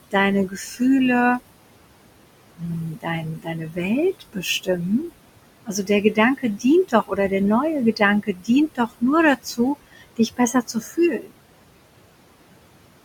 deine Gefühle hm, dein, deine Welt bestimmen, also der Gedanke dient doch oder der neue Gedanke dient doch nur dazu, dich besser zu fühlen.